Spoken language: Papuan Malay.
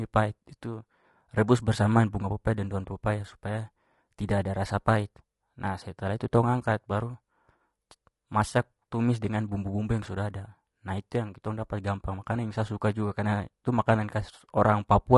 ini pahit. Itu rebus bersamaan bunga pepaya dan daun pepaya supaya tidak ada rasa pahit. Nah, setelah itu tong angkat baru masak tumis dengan bumbu-bumbu yang sudah ada. Nah, itu yang kitong dapat gampang, makanan yang sa suka juga karena itu makanan khas papua orang papua